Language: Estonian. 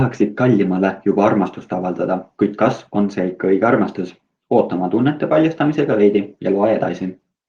Tahaksid kallimale juba armastust avaldada, kuid kas on see ikka õige armastus? Oota oma tunnete paljastamisega veidi ja loe edasi!